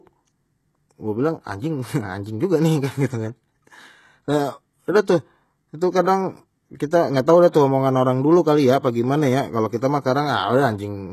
gua bilang anjing anjing juga nih kan gitukan kita udah tuh itu kadang kita nggak tahu dah itu omongan orang dulu kali ya apa gimana ya kalau kita mah karang ah anjing